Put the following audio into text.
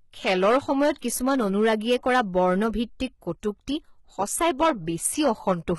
খেলৰ সময়ত কিছুমান অনুৰাগীয়ে কৰা বৰ্ণ ভিত্তিক কটুক্তি সঁচাই বৰ বেছি অসন্তোষজনক